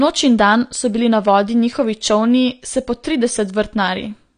Noč in dan so bili na vodi njihovi čolni s po trideset vrtnarji.